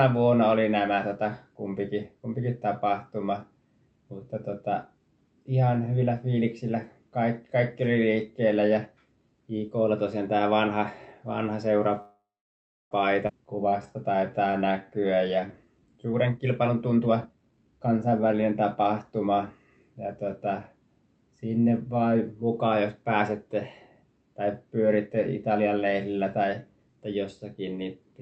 vuonna oli nämä tota, kumpikin, kumpikin tapahtuma, mutta tota, ihan hyvillä fiiliksillä Kaik, kaikki oli liikkeellä ja IKlla tosiaan tämä vanha, vanha seurapaita kuvasta taitaa näkyä ja suuren kilpailun tuntua kansainvälinen tapahtuma ja tota, sinne vai mukaan, jos pääsette tai pyöritte Italian leirillä tai tai jossakin, niin